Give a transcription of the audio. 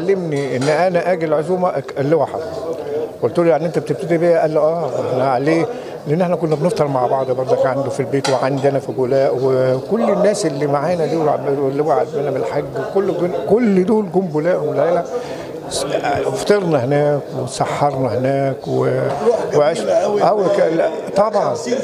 كلمني ان انا اجي العزومه اللوحه قلت له يعني انت بتبتدي بيا قال لي اه احنا ليه لان احنا كنا بنفطر مع بعض برضك عنده في البيت وعندنا في بولاق وكل الناس اللي معانا دي واللي وعد من الحج كل كل دول جم بولاق وليله فطرنا هناك وسحرنا هناك و... وعش... أو آه، طبعا